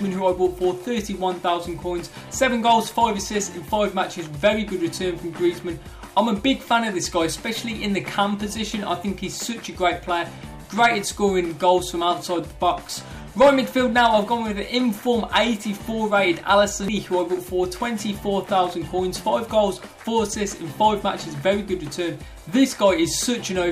who I bought for 31,000 coins. 7 goals, 5 assists in 5 matches. Very good return from Griezmann. I'm a big fan of this guy, especially in the cam position. I think he's such a great player. Great at scoring goals from outside the box. Right midfield now, I've gone with an inform 84 rated Alessandrini who I got for 24,000 coins, 5 goals, 4 assists in 5 matches, very good return. This guy is such an